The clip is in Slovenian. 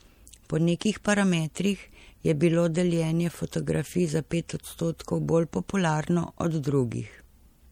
Po nekih parametrih je bilo deljenje fotografij za pet odstotkov bolj popularno od drugih.